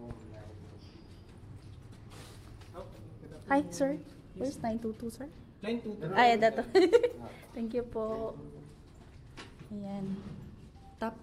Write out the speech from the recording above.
Hi, sir. Where's 922, sir? 922. Ay, ah, yeah, dato. Thank you po. Ayan.